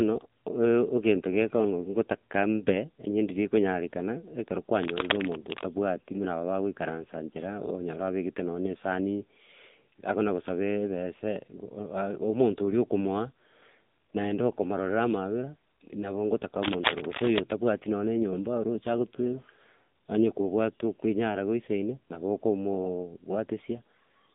oeo ogento gekongokia ngotaka mbe, onye ndiri rikonyarekana ekero kwanyorire omonto otabwati muna aba bagoikaransa nchera okonyora babegete nonye na esaani, akona gosaba ebese ah- oh omonto oria okomoa, naende okomorera amabera nabo ngotaka omonto ore, gose oyo otabwati nonye na enyomba oroche agoterwa onye kobwate okoenyara goisaine, nabo okomooobwatisia